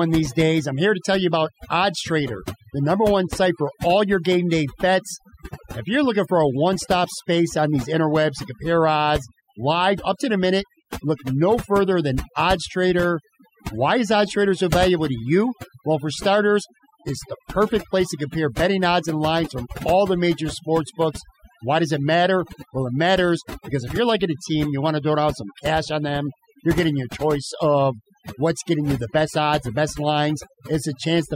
these days, I'm here to tell you about Odds Trader, the number one site for all your game day bets. If you're looking for a one stop space on these interwebs to compare odds live up to the minute, look no further than Odds Trader. Why is Odds Trader so valuable to you? Well, for starters, it's the perfect place to compare betting odds and lines from all the major sports books. Why does it matter? Well, it matters because if you're liking a team, you want to throw down some cash on them, you're getting your choice of what's getting you the best odds, the best lines. It's a chance to